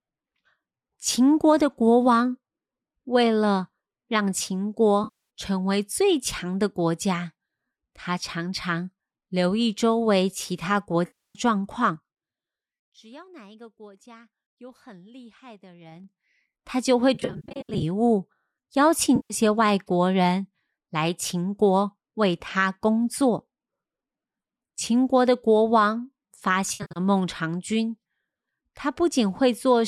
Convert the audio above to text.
秦国的国王为了让秦国成为最强的国家，他常常留意周围其他国状况。只要哪一个国家有很厉害的人，他就会准备礼物，邀请些外国人来秦国为他工作。秦国的国王发现了孟尝君，他不仅会做